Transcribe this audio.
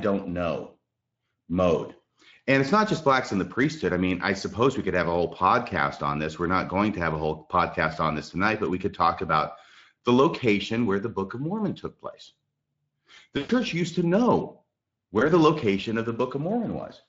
don't know mode. And it's not just blacks in the priesthood. I mean, I suppose we could have a whole podcast on this. We're not going to have a whole podcast on this tonight, but we could talk about the location where the Book of Mormon took place. The church used to know where the location of the Book of Mormon was